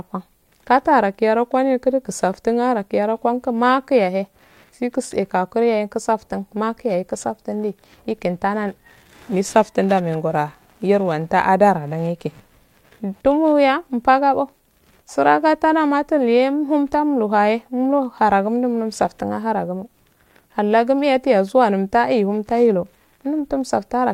katali hanap yaapha nekudaa sufsaftun yaharaku yaki gu maku yahay suku si eka khure gu safttun maku yahey gu saftun maku yahey gu safttun din ikun yarwnda adan rnga egeh ndumeya inmbasabo asura sata da matuideya ummu ndalmhum tahyeh wullahye umluaragu gu mudum saftun aharagum hallagum meyatuwazuma mtta imtahiles umdun safttun